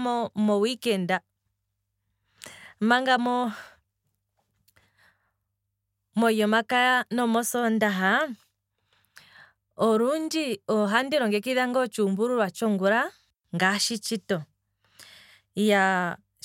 mo weekend omanga molyomakaya nosoondaha, olundji ohandi longekidha ngaa otshuumbululwa tshongula ngaashi tshito,